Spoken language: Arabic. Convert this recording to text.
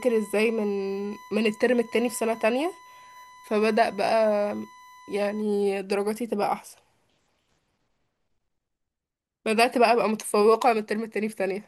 ازاي من من الترم التاني في سنة تانية فبدأ بقى يعني درجاتي تبقى أحسن بدأت بقى أبقى متفوقة من الترم التاني في تانية